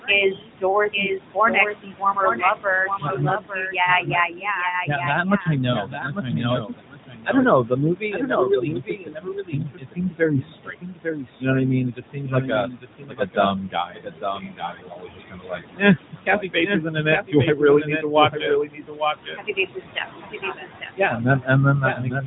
Bernie is Dorothy Zbornak's former lover. She I, loves you. Yeah, yeah, yeah. Yeah, that much I know. That much I know. It just I don't know. The movie it never really interested me. It seemed it seemed very straight. You know what I mean? It just seemed like a like a dumb guy movie that I was always just kind of like, eh, if Kathy Bates isn't in it, do I really need to watch it? Kathy Bates is definitely not in it. Yeah, and then and then that makes me